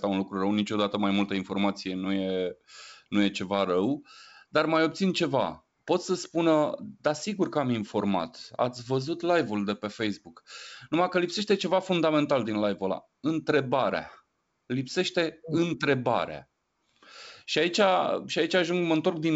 un lucru rău. Niciodată mai multă informație nu e, nu e ceva rău. Dar mai obțin ceva. Pot să spună, da sigur că am informat, ați văzut live-ul de pe Facebook. Numai că lipsește ceva fundamental din live-ul ăla. Întrebarea. Lipsește întrebarea. Și aici, și aici ajung, mă întorc din